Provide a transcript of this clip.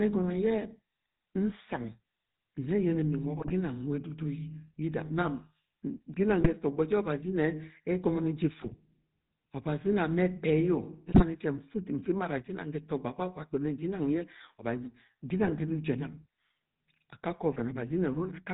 egono ye nsang nne mi nwobo ginang nwa edudu yida nam ginang ga estobo je obazi ina egomo ni te efu obazi ina ne epe o ema ni je nfu nfi nmara jinang ye obazi ginang ga edudu je nang akake over